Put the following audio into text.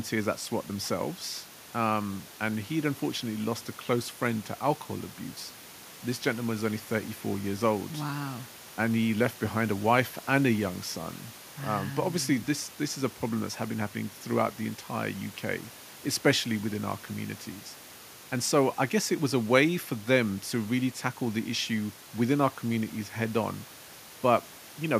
volunteers at SWAT themselves. Um, and he'd unfortunately lost a close friend to alcohol abuse. This gentleman was only 34 years old. Wow. And he left behind a wife and a young son. Um, but obviously, this this is a problem that's been happening throughout the entire UK, especially within our communities. And so, I guess it was a way for them to really tackle the issue within our communities head on. But you know